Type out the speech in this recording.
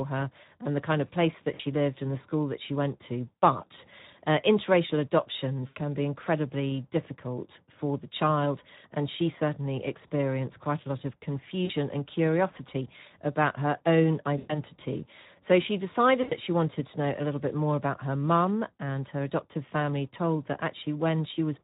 her and the kind of place that she lived and the school that she went to. But uh, interracial adoptions can be incredibly difficult for the child, and she certainly experienced quite a lot of confusion and curiosity about her own identity. So she decided that she wanted to know a little bit more about her mum, and her adoptive family told that actually, when she was